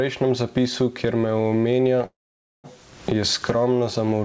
prejšnjem zapisu, kjer me omenja, je skromno